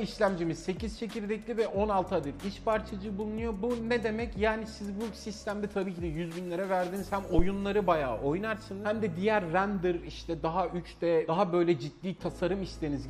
işlemcimiz 8 çekirdekli ve 16 adet iç parçacı bulunuyor. Bu ne demek? Yani siz bu sistemde tabii ki de 100 bin lira verdiniz. Hem oyunları bayağı oynarsınız hem de diğer render işte daha 3D daha böyle ciddi tasarım işleriniz